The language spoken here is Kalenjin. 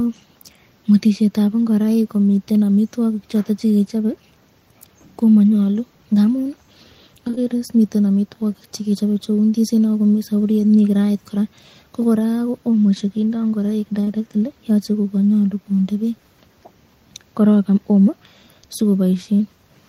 mwetisyetab ingoraik komiten amitwokik, agere saburit, ndizinik, ak teronik ,komiten olda agenge chemanyalu kounon.